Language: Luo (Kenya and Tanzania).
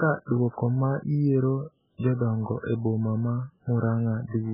duoko ma yiero jodongo e boma ma Muranga dhiwuok